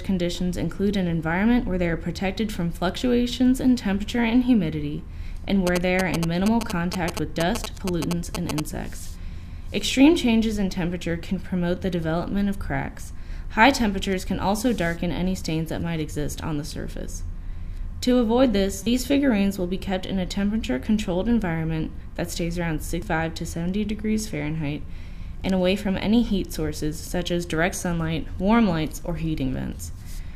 conditions include an environment where they are protected from fluctuations in temperature and humidity, and where they are in minimal contact with dust, pollutants, and insects. Extreme changes in temperature can promote the development of cracks. High temperatures can also darken any stains that might exist on the surface. To avoid this, these figurines will be kept in a temperature controlled environment that stays around 65 to 70 degrees Fahrenheit and away from any heat sources such as direct sunlight, warm lights, or heating vents.